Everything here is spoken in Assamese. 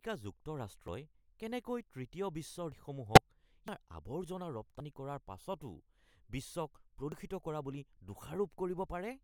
যুক্তৰাষ্ট্ৰই কেনেকৈ তৃতীয় বিশ্বৰ দেশসমূহক ইয়াৰ আৱৰ্জনা ৰপ্তানি কৰাৰ পাছতো বিশ্বক প্ৰদূষিত কৰা বুলি দোষাৰোপ কৰিব পাৰে?